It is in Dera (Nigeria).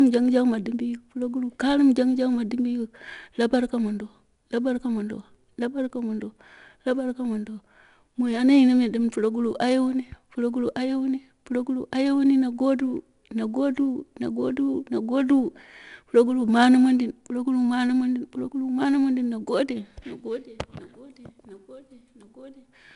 jang ma dimbiyik la barka mondo, la barka mondo, la barka mondo, moi ana yino me ɗɨm puroguruwu bɨla ayewuni, puroguruwu ayewuni, puroguruwu ayewuni, na godɨwu, na godɨwu na goɗɨwu, puroguruwu mane mondin, puroguruwu mane mondin puroguwu mane mondin, na gode, na gode, na gode, na